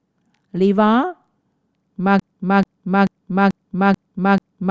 Leva